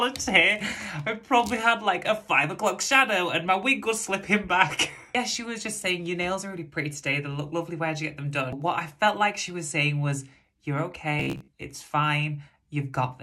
reality, I probably had like a five o'clock shadow and my wig was slipping back. yeah, she was just saying, your nails are really pretty today. They look lovely. Where'd you get them done? What I felt like she was saying was, you're okay. It's fine. You've got